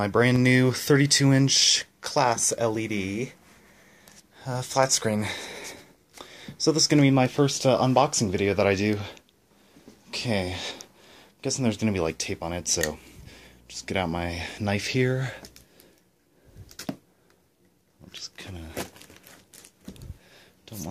my brand new 32 inch class LED uh, flat screen. So this is going to be my first uh, unboxing video that I do. Okay, I'm guessing there's gonna be like tape on it, so just get out my knife here. I'm just kinda don't want